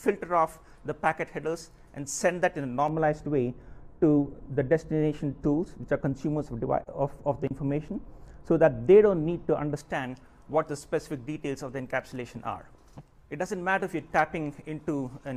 filter off the packet headers and send that in a normalized way to the destination tools, which are consumers of, of, of the information, so that they don't need to understand what the specific details of the encapsulation are. It doesn't matter if you're tapping into an